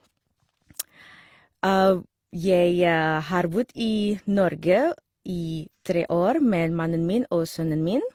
Jeg har bodd i Norge i tre år med mannen min og sønnen min.